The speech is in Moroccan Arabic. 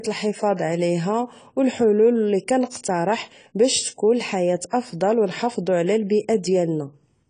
الحفاظ عليها أو الحلول لي كنقترح باش تكون الحياة أفضل أو نحافضو على البيئة ديلنا